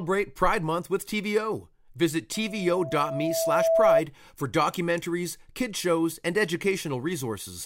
Celebrate Pride Month with TVO. Visit tvo.me slash pride for documentaries, kid shows, and educational resources.